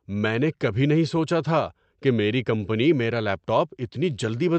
میں نے کبھی نہیں سوچا تھا کہ میری کمپنی میرا لیپ ٹاپ اتنی جلدی